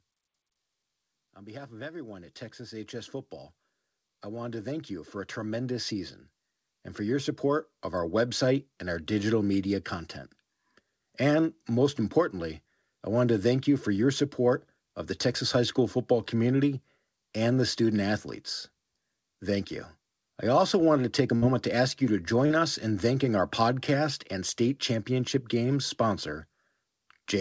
On behalf of everyone at Texas HS Football, I wanted to thank you for a tremendous season and for your support of our website and our digital media content. And most importantly, I wanted to thank you for your support of the Texas high school football community and the student athletes. Thank you. I also wanted to take a moment to ask you to join us in thanking our podcast and state championship games sponsor,